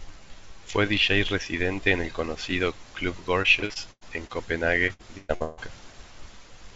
Fue Dj residente en el conocido Club Gorgeous en Copenague, Dinamarca.